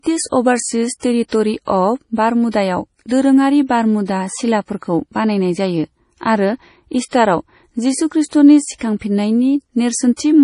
British overseas territory of बारमुडायाव, दोरोङारि Bermuda सिलाफोरखौ बानायनाय जायो आरो ईस्टारआव जिसु खृस्ट'नि सिखांफिन्नायनि नेरसोनथि